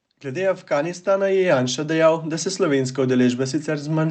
Glede Afganistana je Janša dejal, da se slovenska udeležba sicer zmanjšuje.